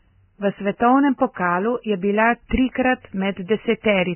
V svetovnem pokalu je bila trikrat med deseterico.